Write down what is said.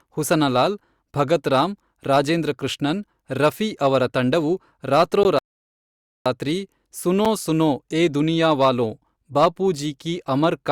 ಹುಸನಲಾಲ್ ಭಗತ್ ರಾಮ್ ರಾಜೇಂದ್ರ ಕೃಷ್ಣನ್ ರಫಿ ಅವರ ತಂಡವು ರಾತ್ರೋರಾತ್ರಿ, ಸುನೋ ಸುನೋ ಏ ದುನಿಯಾವಾಲೋಂ, ಬಾಪೂಜಿ ಕೀ ಅಮರ್